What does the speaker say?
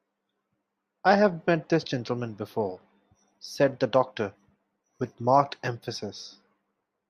‘I have met this gentleman before,’ said the Doctor, with marked emphasis.